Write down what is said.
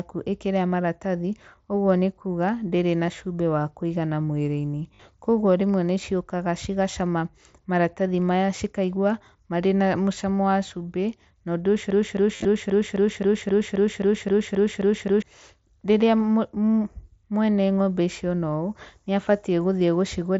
yaku ĩkĩrĩa maratathi, ũguo nĩ kuga ndĩrĩ na cubĩ wa kũigana mwĩrĩ-inĩ. Koguo rĩmwe nĩciũkaga cigacama maratathi maya cikaigũa marĩ na mũcamo wa cubĩ, nondũ ũcio Rĩrĩa mwene ng'ombe icio ona ũũ, nĩ abatiĩ gũthiĩ gũcigũrĩra